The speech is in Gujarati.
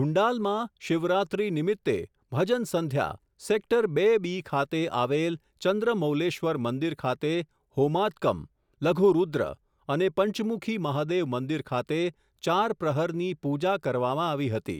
ઝુંડાલમાં, શિવરાત્રી નિમિત્તે, ભજન સંધ્યા, સેક્ટર બે બી ખાતે, આવેલ, ચંદ્રમૌલેશ્વર મંદિર ખાતે, હોમાત્કમ, લઘુરૂદ્ર, અને પંચમુખી મહાદેવ મંદિર ખાતે, ચાર પ્રહરની, પૂજા કરવામાં, આવી હતી.